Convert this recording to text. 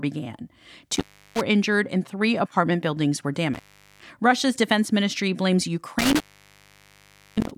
began. Two were injured and three apartment buildings were damaged. Russia's defense ministry blames Ukraine